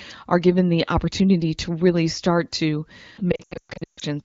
are given the opportunity to really start to make those connections,